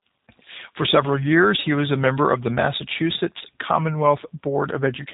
For several years he was a member of the Massachusetts Commonwealth Board of